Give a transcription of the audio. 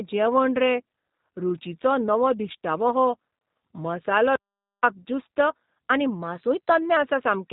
जेवण रे! रूचीचो नवो दिश्टावो हो. मसालो ज्युस्त आनी मांसूय तन्नें आसा सामकें.